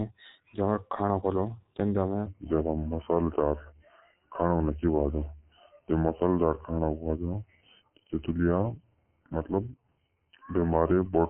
चे ही बढ़नो क्योंकि तेतो लिया हामैं